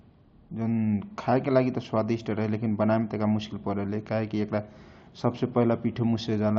जौन खाए के लागी स्वादिष्ट रहे लेखिन बनाएके खातीर मुसकील परेला काहेकी सब से पहिला पिठो मुछे जावेला